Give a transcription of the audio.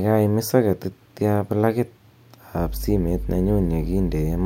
gaigai imis soketit ya plagit ab simeet nenyun yegiinde